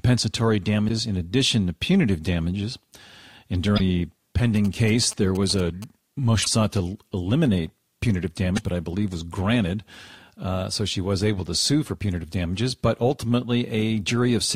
compensatory damages in addition to punitive damages. And during the pending case, there was a motion sought to eliminate punitive damage, but I believe was granted. Uh, so she was able to sue for punitive damages, but ultimately a jury of